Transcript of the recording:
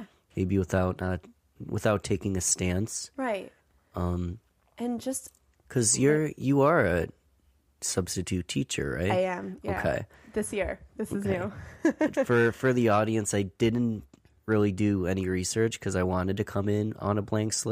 Maybe without uh, without taking a stance. Right. Um, and just because you're you are a substitute teacher, right? I am. Yeah. Okay. This year, this is okay. new. for for the audience, I didn't really do any research because I wanted to come in on a blank